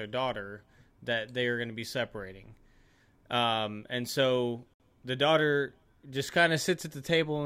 their daughter that they are going to be separating. Um, and so the daughter just kind of sits at the table and